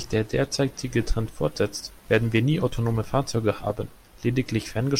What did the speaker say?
der derzeitige Trend fortsetzt, werden wir nie autonome Fahrzeuge haben, lediglich